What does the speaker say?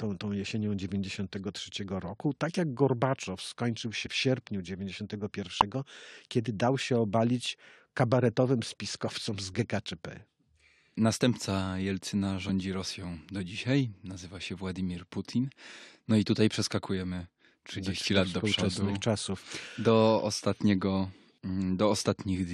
tą, tą jesienią 93 roku, tak jak Gorbaczow skończył się w sierpniu 91, kiedy dał się obalić kabaretowym spiskowcom z GKCP. Następca Jelcyna rządzi Rosją do dzisiaj, nazywa się Władimir Putin. No i tutaj przeskakujemy 30 lat do przodu. czasów. Do ostatniego, mm, do ostatnich